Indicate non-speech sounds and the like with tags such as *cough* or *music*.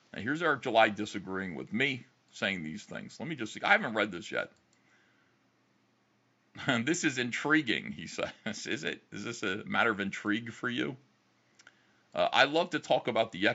Now, here's Eric July disagreeing with me saying these things. Let me just see. I haven't read this yet. *laughs* this is intriguing, he says. Is it? Is this a matter of intrigue for you? Uh, I love to talk about the